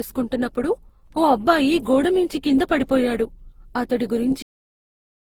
చేస్కుంటున్నప్పుడు ఓ అబ్బాయి గోడ మీంచి కింద పడిపోయాడు. అతడి గురించి